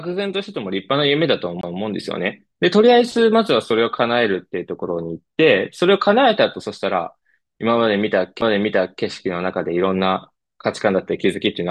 漠然としてても立派な夢だと思うんですよね。で、とりあえずまずはそれを叶えるっていうところに行って、それを叶えた後、そしたら今まで見た景色の中でいろんな価値観だったり気づきっていうの